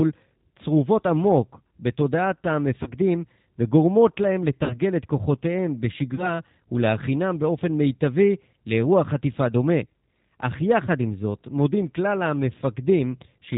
צרובות עמוק בתודעת המפקדים וגורמות להם לתרגל את כוחותיהם בשגרה ולהכינם באופן מיטבי לאירוע חטיפה דומה. אך יחד עם זאת, מודים כלל המפקדים